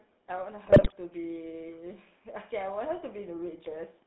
I want her to be okay I want her to be in a red dress